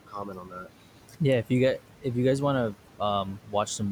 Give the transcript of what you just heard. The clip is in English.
comment on that. Yeah, if you get if you guys want to um, watch some more